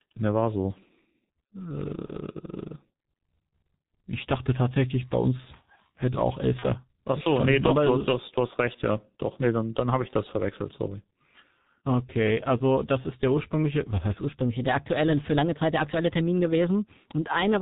Mir war so. Äh, ich dachte tatsächlich, bei uns hätte auch Elfter. Ach so, gestanden. nee, doch, Aber, du, du, hast, du hast recht, ja. Doch, nee, dann, dann habe ich das verwechselt, sorry. Okay, also das ist der ursprüngliche, was heißt ursprüngliche, der aktuelle, für lange Zeit der aktuelle Termin gewesen. Und eine